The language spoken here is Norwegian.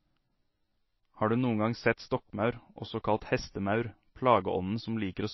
Har du noen gang sett stokkmaur, også kalt hestemaur, plageånden som liker å